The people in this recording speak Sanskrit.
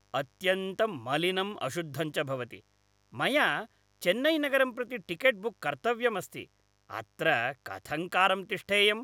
अत्यन्तं मलिनं अशुद्धं च भवति, मया चेन्नैनगरं प्रति टिकेट् बुक् कर्तव्यमस्ति, अत्र कथङ्कारं तिष्ठेयम्?